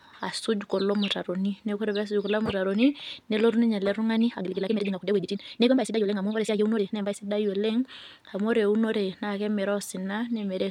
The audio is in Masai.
asuj kulo mutaroni. Neaku ore pesuj kulo mutaroni nelotu ninye ele tung'ani agiligilaki metujing'a kun'de wuejitin. Neaku embaye sidai oleng' amu ore esiai eunore neembaye sidai oleng' amu ore eunore naakemiraa osina nemiraa